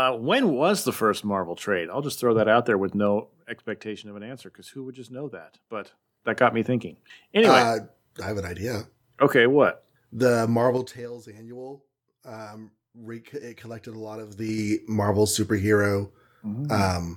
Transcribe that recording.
when was the first Marvel trade? I'll just throw that out there with no expectation of an answer because who would just know that? But that got me thinking. Anyway, uh, I have an idea. Okay, what? The Marvel Tales annual. Um, re- it collected a lot of the Marvel superhero mm. um,